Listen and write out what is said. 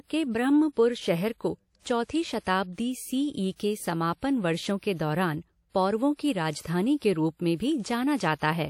के ब्रह्मपुर शहर को चौथी शताब्दी सी ई के समापन वर्षों के दौरान पौरवों की राजधानी के रूप में भी जाना जाता है।